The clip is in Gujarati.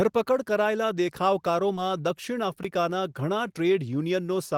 ધરપકડ કરાયેલા દેખાવકારોમાં દક્ષિણ આફ્રિકાના ઘણા ટ્રેડ યુનિયનનો